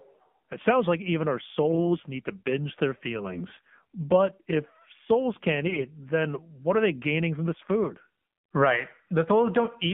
It sounds like even our souls need to binge their feelings. But if souls can't eat, then what are they gaining from this food? Right. The souls don't eat